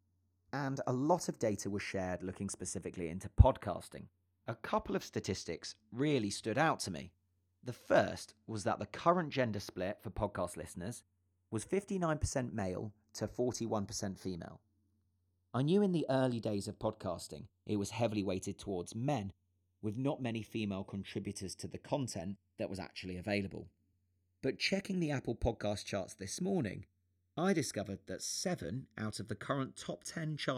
and a lot of data was shared looking specifically into podcasting. A couple of statistics really stood out to me. The first was that the current gender split for podcast listeners was 59% male to 41% female. I knew in the early days of podcasting, it was heavily weighted towards men, with not many female contributors to the content that was actually available. But checking the Apple podcast charts this morning, I discovered that seven out of the current top 10